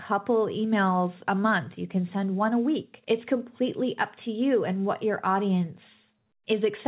couple emails a month. You can send one a week. It's completely up to you and what your audience is